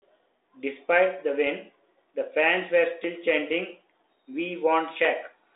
Despite the win, the fans were still chanting We want Shack!